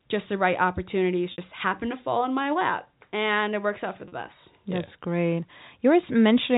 just the right opportunities just happen to fall in my lap and it works out for the best. That's great. You were mentioning